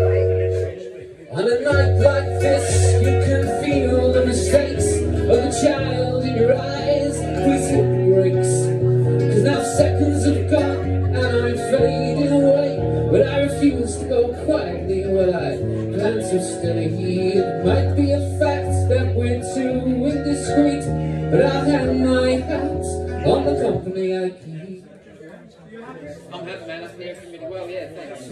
On a night like this, you can feel the mistakes of the child in your eyes. Please hit breaks. Cause now seconds have gone and I'm fading away. But I refuse to go quietly when I glance to stay heat. It might be a fact that we're too indiscreet. But I'll hang my hat on the company I keep. I'm oh, happy, man. i That's me everything really well. Yeah,